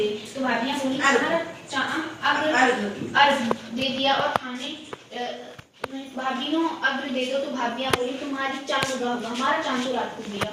दे तो और खाने तो गई तो